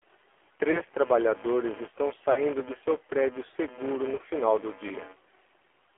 Três trabalhadores estão saindo de seu prédio seguro no final do dia.